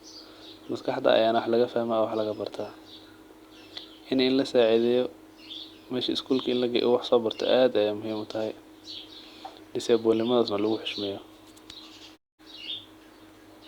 maskaxdeyda aya wax laga fahma ona laga barta ini lasacidheyo meshi isgulk ini lageyo u wax sobarto aad ayey muhiim u tahay disebolnimadisina waa lagu xoshmadeya.